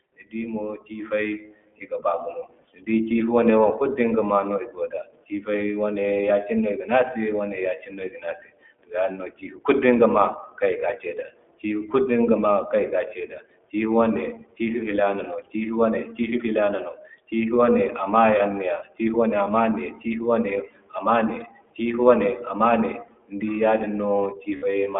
Ni dii mo kifay iga baa gumo, ni dii kifi wane Yan kulu dinga mayo kan iga Kee da. Kifi wane yakine no iga ne a se, kifi wane yakine no iga ne a se. Kifi kulu dinga maa kan iga ne a se. Kifi wane Amaa ne, kifi wane amane, kifi wane yakine no iga ne ase, kifi wane yakine no iga Kee da. Kifi wane ama ne, kifi wane amane, kifi wane amane. Ni dii yadin no kifey